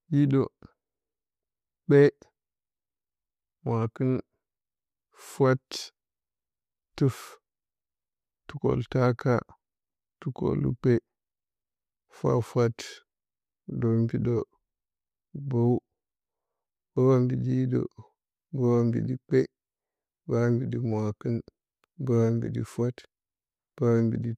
Hiɗə, kpe, mwakən, fwat, tɨt, tukoltaka, tukolukpe, fwat-fwat, do mbi ɗə, ɓəw, bəw a mbiɗi hiɗə, ɓəw a mbiɗi kpe, bəw a mbiɗi mwakɨn, bəw a mbiɗi fwat, bəw a mbiɗi